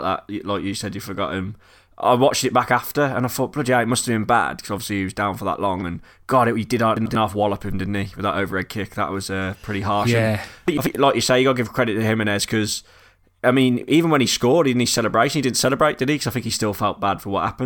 about that. Like you said, you forgot him. I watched it back after, and I thought, bloody hell, it must have been bad because obviously he was down for that long. And God, it, he did didn't half wallop him, didn't he, with that overhead kick? That was uh, pretty harsh. Yeah, and I think, like you say, you got to give credit to Jimenez because. I mean, even when he scored in his celebration, he didn't celebrate, did he? Because I think he still felt bad for what happened.